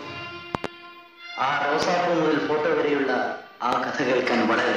ആ ആ കേൾക്കാൻ വളരെ